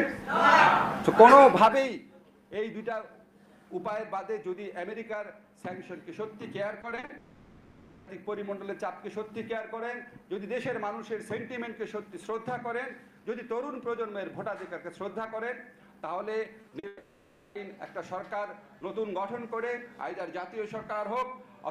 কোনোভাবেই এই দুইটা উপায় বাদে যদি আমেরিকার স্যাংশনকে সত্যি কেয়ার করেন পরিমণ্ডলের চাপকে সত্যি কেয়ার করেন যদি দেশের মানুষের সেন্টিমেন্টকে সত্যি শ্রদ্ধা করেন যদি তরুণ প্রজন্মের ভোটাধিকারকে শ্রদ্ধা করেন তাহলে একটা সরকার নতুন গঠন করে আইদার জাতীয় সরকার হোক